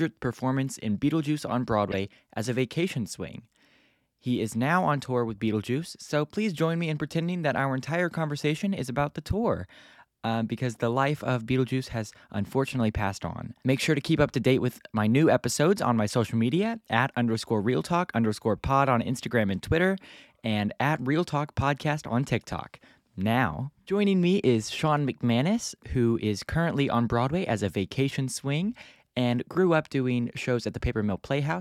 performance in Beetlejuice on Broadway as a vacation swing. He is now on tour with Beetlejuice, so please join me in pretending that our entire conversation is about the tour um, because the life of Beetlejuice has unfortunately passed on. Make sure to keep up to date with my new episodes on my social media at underscore real talk underscore pod on Instagram and Twitter, and at real talk podcast on TikTok. Now, joining me is Sean McManus, who is currently on Broadway as a vacation swing and grew up doing shows at the Paper Mill Playhouse